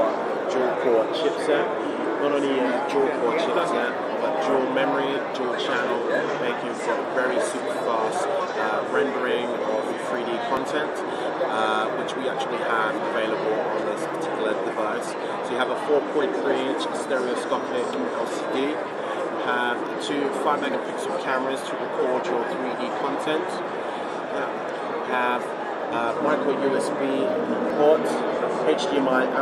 4 dual core chipset. Not only a uh, dual core chipset, but dual memory, dual channel, making for very super fast uh, rendering of 3D content, uh, which we actually have available on this particular device. So you have a 4.3 inch stereoscopic LCD have two 5 megapixel cameras to record your 3D content. Uh, have a uh, micro USB port, HDMI